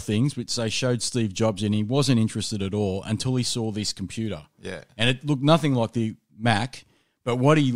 things which they showed Steve Jobs and he wasn't interested at all until he saw this computer. Yeah. And it looked nothing like the Mac, but what he